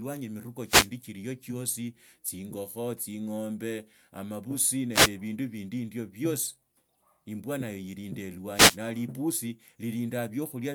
ilwanyi miruko chino chilikho chiosi tsingukho tsing’ombe amabusi nende ebindu bindi ndio biosi imbwa nnayo ilinda ilwanyi nayo lipusi lilindaa ebiokhulia